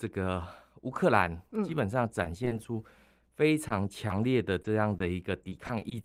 个乌克兰基本上展现出非常强烈的这样的一个抵抗意